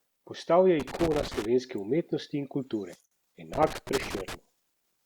Postal je ikona slovenske umetnosti in kulture, enak Prešernu.